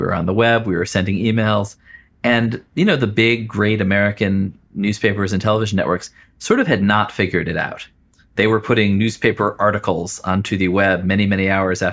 were on the web. We were sending emails. And, you know, the big, great American newspapers and television networks sort of had not figured it out. They were putting newspaper articles onto the web many, many hours